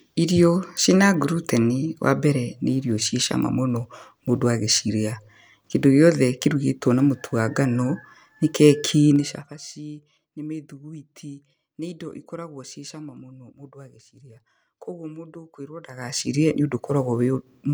Irio ciĩna nguruteni wa mbere nĩ irio ciĩ cama mũno mũndũ agĩcirĩa. Kĩndũ gĩothe kĩrugĩtwo na mũtu wa ngano, nĩ keki, nĩ cabaci, nĩ mĩthuguiti, nĩ indo ikoragwo ciĩ cama mũno mũndũ agĩcirĩa, koguo mũndũ kwĩrwo ndagacirĩe nĩ ũndũ ũkoragwo wĩ